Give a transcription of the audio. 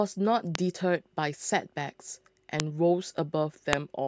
was not deterred by setbacks and rose above them